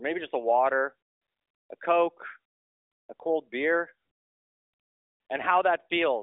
maybe just a water, a Coke, a cold beer, and how that feels